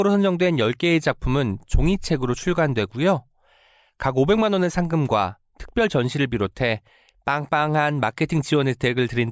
선정된 10개의 작품은 종이책으로 출간되고요. 각 500만 원의 상금과 특별 전시를 비롯해 빵빵한 마케팅 지원 혜택을 드린다고